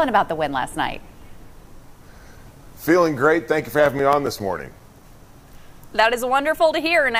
about the win last night? Feeling great. Thank you for having me on this morning. That is wonderful to hear.